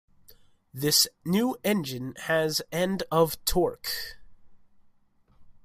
This new engine has and of torque.